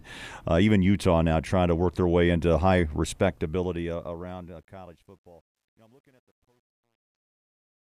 uh, even Utah now trying to work their way into high respectability uh, around uh, college football. You know, I'm looking at the post-spring rankings, and you